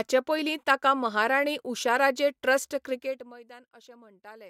हाचे पयलीं ताका महाराणी उषाराजे ट्रस्ट क्रिकेट मैदान अशें म्हण्टाले.